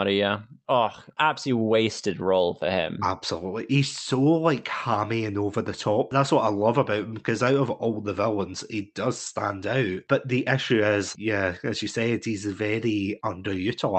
yeah. Oh, absolutely wasted role for him. Absolutely. He's so like hammy and over the top. That's what I love about him because out of all the villains, he does stand out. But the issue is, yeah, as you said, he's he's very underutilized.